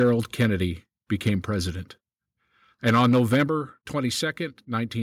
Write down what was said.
Kennedy became president. And on November 22nd,